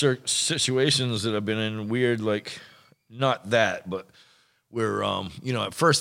situations that I've been in weird, like not that, but where um, you know, at first